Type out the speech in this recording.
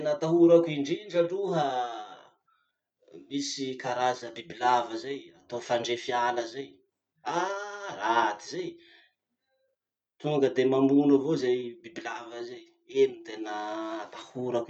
atahorako indrindra aloha, misy karaza bibilava zay, atao fandrefy ala zay. Ah! raty zay, tonga de mamono avao zay bibilava zay. Iny ny tena atahorako